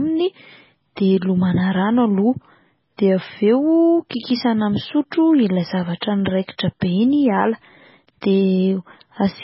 aminy de lomana rano aloha, de avy eo kikisana amin'ny sotro ilay zavatra niraikitra iny hiala, de